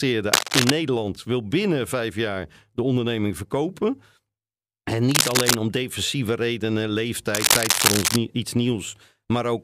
geënquêteerden in Nederland wil binnen vijf jaar de onderneming verkopen. En niet alleen om defensieve redenen, leeftijd, tijd voor ons iets nieuws. Maar ook